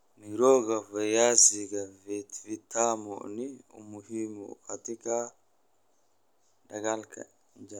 Mirooga viazi vitamu ni muhimu katika la dagaalka njaa.